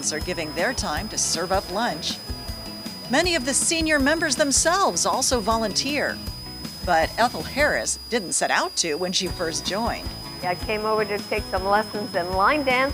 are giving their time to serve up lunch. Many of the senior members themselves also volunteer. But Ethel Harris didn't set out to when she first joined. I came over to take some lessons in line